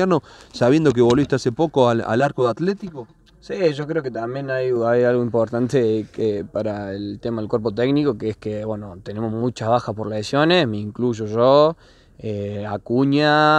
Luciano, sabiendo que volviste hace poco al, arco de Atlético. Sí, yo creo que también hay, hay algo importante que para el tema del cuerpo técnico, que es que bueno, tenemos muchas bajas por lesiones, me incluyo yo, eh, Acuña,